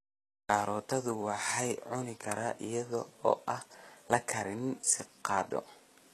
Karootadu waxaa lagu cuni karaa iyadoo aan la karinin sidii qado.